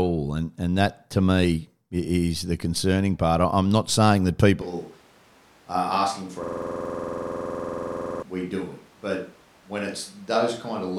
all. And and that to me is the concerning part. I'm not saying that people are asking for we do it. But when it's those kind of